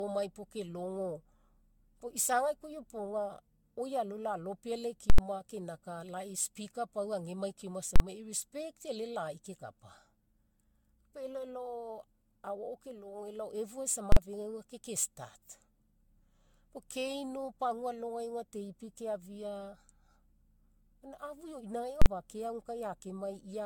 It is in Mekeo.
lomai puo kelogo, pau isagai ko iopoga oi alolao alopealai keoma keinaka lai speaker pau agemai keoma sama e'i respect elelai kekapa. Pau elao elao ao kelogo elao efua afegai ke kestart. Pau keinu pagua alogai auga teipi keafia, gaina afu ioinagai afakeagu kai akemai ia